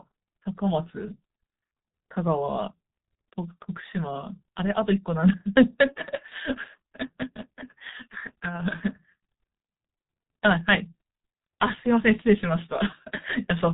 高松、香川、と徳島。あれ、あと一個なんだ。あー、あ、はい。あ、すいません。失礼しました。いや、そう、